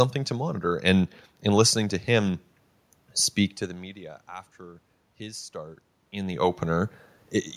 something to monitor. And in listening to him speak to the media after his start in the opener, it,